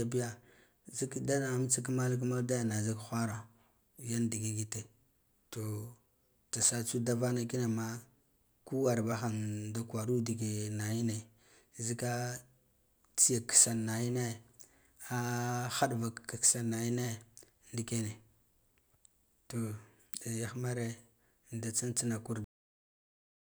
biya zik dana amtssa ka mal kamal nuda na zik wharo yan digig gite to sa tsud da vana kinama kuwar bahan ndakwaru dige naghine zika tsiya kissin naghine a haɗva ka kisse naghine ndikene to eh yah mare da tsin tsina kur faruwa.